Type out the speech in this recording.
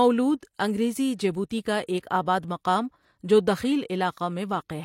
مؤلؤد انگریزی جبوتی کا ایک آباد مقام جو دخیل علاقہ میں واقع